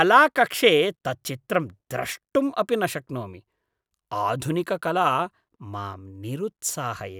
कलाकक्षे तत् चित्रं द्रष्टुम् अपि न शक्नोमि; आधुनिककला मां निरुत्साहयति।